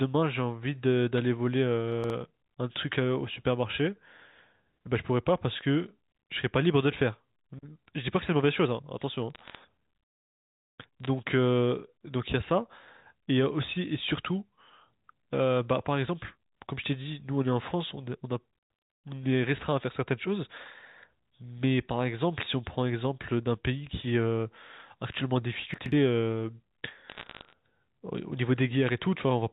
demain, j'ai envie de- d'aller voler euh, un truc euh, au supermarché. Bah, je pourrais pas parce que je serais pas libre de le faire. Je dis pas que c'est une mauvaise chose, hein, attention. hein. Donc, euh, donc il y a ça. Et il y a aussi et surtout, euh, bah, par exemple, comme je t'ai dit, nous on est en France, on est, on a- on est restreint à faire certaines choses. Mais par exemple, si on prend l'exemple d'un pays qui est euh, actuellement en difficulté euh, au au niveau des guerres et tout, tu vois, on va